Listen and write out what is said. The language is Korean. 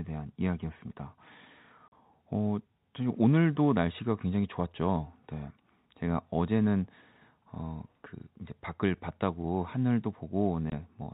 대한 이야기였습니다. 어, 오늘도 날씨가 굉장히 좋았죠. 네, 제가 어제는 어, 그 이제 밖을 봤다고 하늘도 보고 네, 뭐